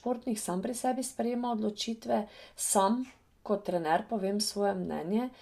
športnik sam pri sebi sprejema odločitve, sam kot trener povem svoje mnenje,